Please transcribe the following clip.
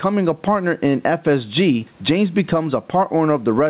becoming a partner in FSG, James becomes a part owner of the Red